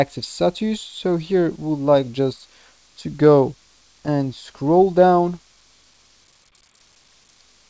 active status so here we would like just to go and scroll down